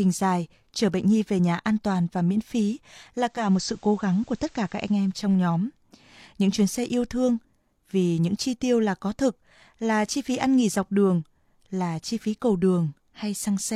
trình dài, chở bệnh nhi về nhà an toàn và miễn phí là cả một sự cố gắng của tất cả các anh em trong nhóm. Những chuyến xe yêu thương, vì những chi tiêu là có thực, là chi phí ăn nghỉ dọc đường, là chi phí cầu đường hay xăng xe.